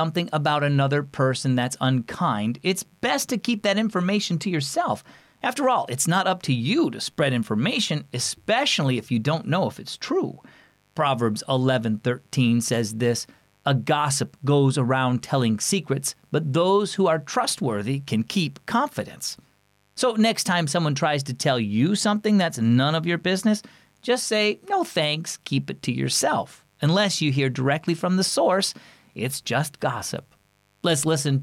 something about another person that's unkind, it's best to keep that information to yourself. After all, it's not up to you to spread information, especially if you don't know if it's true. Proverbs 11:13 says this, a gossip goes around telling secrets, but those who are trustworthy can keep confidence. So next time someone tries to tell you something that's none of your business, just say, "No thanks, keep it to yourself." Unless you hear directly from the source, it's just gossip. Let's listen